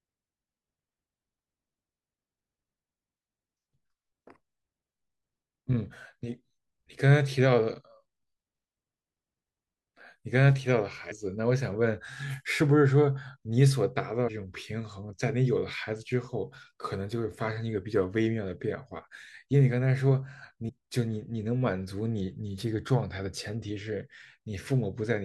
嗯，你你刚才提到的，你刚才提到的孩子，那我想问，是不是说你所达到这种平衡，在你有了孩子之后，可能就会发生一个比较微妙的变化？因为你刚才说，你就你你能满足你你这个状态的前提是你父母不在你